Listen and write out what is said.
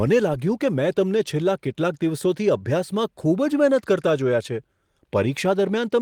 મને લાગ્યું કે મેં તમને છેલ્લા કેટલાક દિવસોથી અભ્યાસમાં ખૂબ જ મહેનત કરતા જોયા છે. પરીક્ષા દરમિયાન